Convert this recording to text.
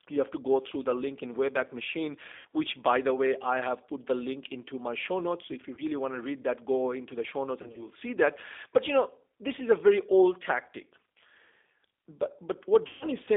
you have to go through the link in Wayback Machine, which, by the way, I have put the link into my show notes. So if you really want to read that, go into the show notes and you'll see that. But you know, this is a very old tactic. But but what John is saying,